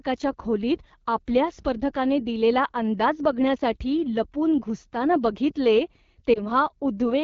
ग्राहकाच्या खोलीत आपल्या स्पर्धकाने दिलेला अंदाज बघण्यासाठी लपून घुसताना बघितले तेव्हा उद्वेग